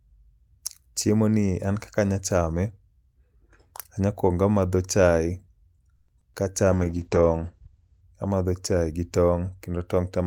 Chiemo ni an kaka anya chame, anya kuongo amadho chae kachame gi tong'. Amadho chae gi tong' kendo tong'